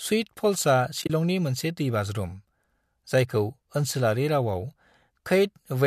sweet फल्सआ शिलंनि मोनसे दैबाज्रुम, जायखौ ओनसोलारि रावाव क्षैद